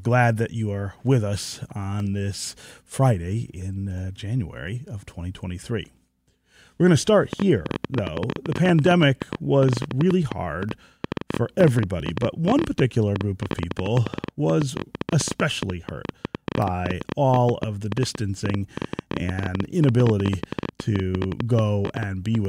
glad that you are with us on this Friday in uh, January of 2023. We're going to start here, though. The pandemic was really hard for everybody, but one particular group of people was especially hurt by all of the distancing and inability to go and be with